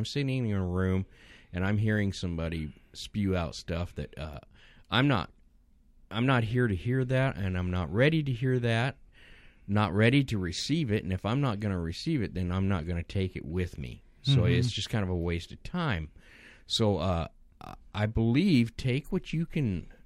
sitting in a room and I'm hearing somebody spew out stuff that uh, I'm not I'm not here to hear that, and I'm not ready to hear that, not ready to receive it. And if I'm not going to receive it, then I'm not going to take it with me. So mm-hmm. it's just kind of a waste of time. So uh, I believe take what you can